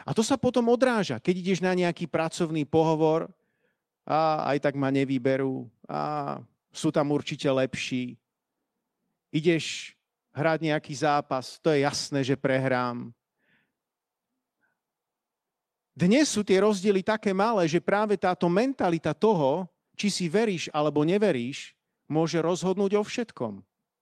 A to sa potom odráža, keď ideš na nejaký pracovný pohovor a aj tak ma nevyberú a sú tam určite lepší. Ideš hrať nejaký zápas, to je jasné, že prehrám. Dnes sú tie rozdiely také malé, že práve táto mentalita toho, či si veríš alebo neveríš, môže rozhodnúť o všetkom.